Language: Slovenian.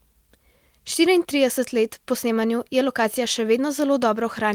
Štiriintrideset let po snemanju je lokacija še vedno zelo dobro